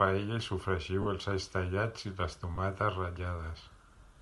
paella i sofregiu-hi els alls tallats i les tomates ratllades.